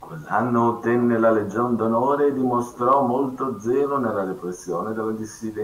Quell'anno ottenne la legion d'onore e dimostrò molto zelo nella repressione della dissidenza